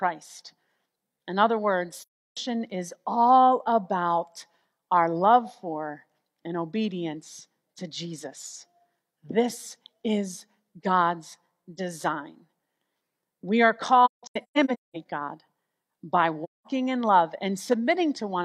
christ in other words submission is all about our love for and obedience to jesus this is god's design. We are called to imitate God by walking in love and submitting to one